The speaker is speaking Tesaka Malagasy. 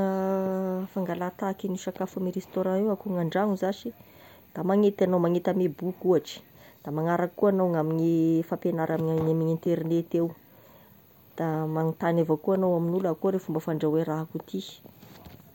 fangalan-tahaky ny sakafo amy réstaurant akoa gn'andragno zashy da magnenty egnao magnenty ame boky ohatry, da magnaraka koa agnao gn'amin'ny fampiagnara amy amin'ny internet eo, da magnotagny avy akao egnao amin'olo hoe akory e fandrahoy e raha akoa ty.